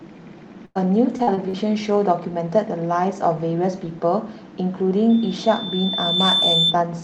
a new television show documented the lives of various people including Ishak Bin Ahmad and Tan